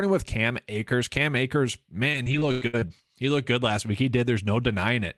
with Cam Akers, Cam Akers, man, he looked good. He looked good last week. He did. There's no denying it.